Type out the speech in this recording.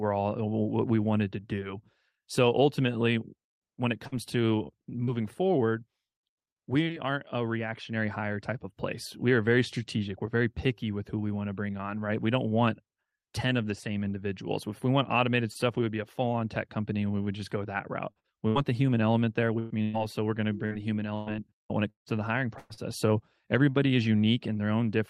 were all what we wanted to do. So ultimately, when it comes to moving forward, we aren't a reactionary hire type of place. We are very strategic. We're very picky with who we want to bring on, right? We don't want 10 of the same individuals. If we want automated stuff, we would be a full on tech company and we would just go that route. We want the human element there, which means also we're going to bring the human element when it comes to the hiring process. So everybody is unique in their own different